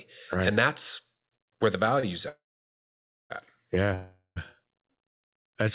right. and that's where the value's at. Yeah, that's